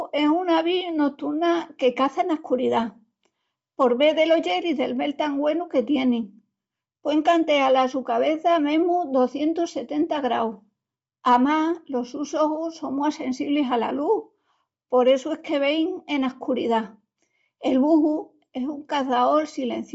es una avi noturna que caça ena escuridá, por mé del oyel i del vel tan güenu que tienin. Puein canteal la su cabeça mesmu docientus setenta graus. Amás, los sus ojus son mu assenssiblis ala lus, por essu es que vein ena escuridá. El buhu es un caçaol silenciosu